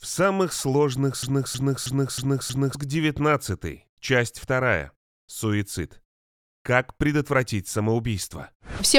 в самых сложных 19, часть 2. Суицид. Как предотвратить самоубийство? Всем